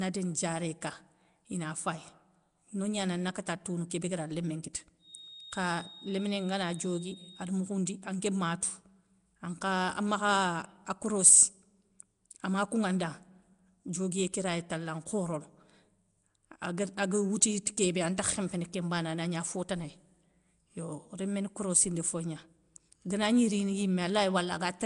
déni diaré ka ina fayi nognani ana kata tounou kébéguéra lémé nkita. Kha léminé ngana diogui ada moukhoundi anké ma tou, ankha amakha a korossi, ama konŋanda, dioguiyé ké ray tala nkhorono. Anguér aga wouti ti kébé antakh khémpéné kén mbané ana gna fotanay yo réméni korossindi fogna. Gana gnirini yimé alay wala aga